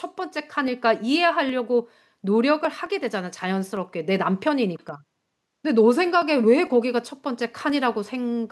첫 번째 칸일까 이해하려고 노력을 하게 되잖아, 자연스럽게. 내 남편이니까. 근데 너 생각에 왜 거기가 첫 번째 칸이라고 생각할